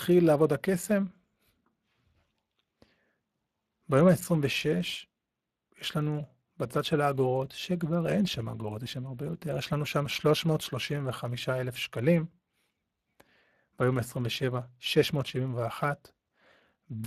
לעבוד הקסם. ביום ה-26 יש לנו בצד של האגורות, שכבר אין שם אגורות, יש שם הרבה יותר, יש לנו שם 335 אלף שקלים, ביום ה-27, 671,